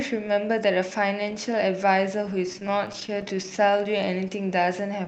remember that a financial advisor who is not share to sell you anything doesn't have